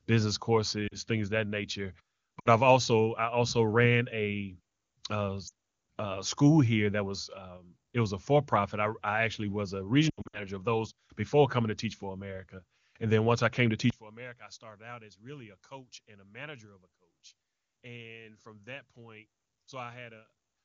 business courses, things that nature. But I've also I also ran a, a, a school here that was um, it was a for profit. I, I actually was a regional manager of those before coming to Teach for America. And then once I came to Teach for America, I started out as really a coach and a manager of a coach. And from that point, so I had a